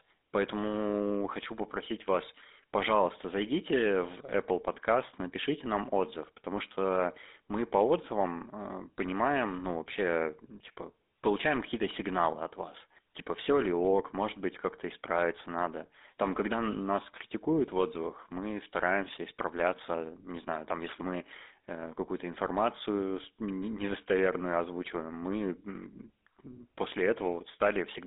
Поэтому хочу попросить вас, пожалуйста, зайдите в Apple Podcast, напишите нам отзыв, потому что мы по отзывам э, понимаем, ну, вообще, типа, получаем какие-то сигналы от вас. Типа, все ли ок, может быть, как-то исправиться надо. Там, когда нас критикуют в отзывах, мы стараемся исправляться, не знаю, там, если мы э, какую-то информацию недостоверную озвучиваем, мы после этого вот стали всегда